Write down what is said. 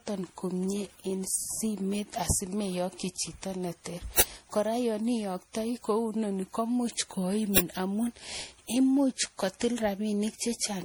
choton komnyee en simeit asimeyokyii chito neteer, kora yon iyoktoi kounoni komuuch koimin amun imuch kotil rabinik chechang